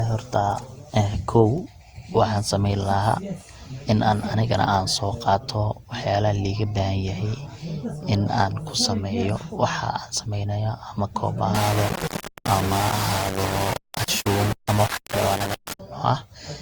horta kow waxaan sameen lahaa in aan anigana aan soo qaato wax yaabaha liiga bahan yahay, in aan kusameeyo waxa aan sameeynayo, ama koob ha ahaado, ama ha ahaado ashuun ama wax kale oo anaga daqan noo ah,